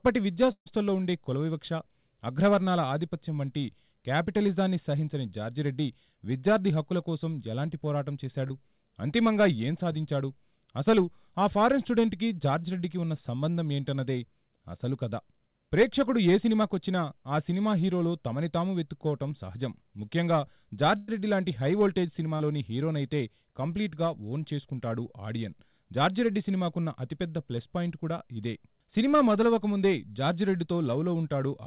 అప్పటి విద్యా సంస్థల్లో ఉండే కులవివక్ష అగ్రవర్ణాల ఆధిపత్యం వంటి క్యాపిటలిజాన్ని సహించని జార్జి రెడ్డి విద్యార్థి హక్కుల కోసం ఎలాంటి పోరాటం చేశాడు అంతిమంగా ఏం సాధించాడు అసలు ఆ ఫారెన్ స్టూడెంట్కి జార్జి రెడ్డికి ఉన్న సంబంధం ఏంటన్నదే అసలు కదా ప్రేక్షకుడు ఏ సినిమాకొచ్చినా ఆ సినిమా హీరోలు తమని తాము వెతుక్కోవటం సహజం ముఖ్యంగా జార్జిరెడ్డి లాంటి హై వోల్టేజ్ సినిమాలోని హీరోనైతే కంప్లీట్గా ఓన్ చేసుకుంటాడు ఆడియన్ జార్జిరెడ్డి సినిమాకున్న అతిపెద్ద ప్లస్ పాయింట్ కూడా ఇదే సినిమా మొదలవకముందే జార్జిరెడ్డితో లవ్లో ఉంటాడు